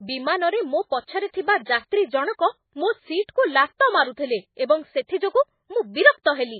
ବିମାନରେ ମୋ ପଛରେ ଥିବା ଯାତ୍ରୀ ଜଣକ ମୋ ସିଟ୍‌କୁ ଲାତ ମାରୁଥିଲେ ଏବଂ ସେଥିଯୋଗୁଁ ମୁଁ ବିରକ୍ତ ହେଲି।